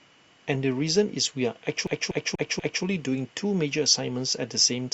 and the reason is we are actually doing two major assignments at the same